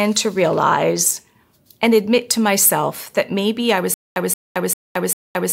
to realize and admit to myself that maybe I was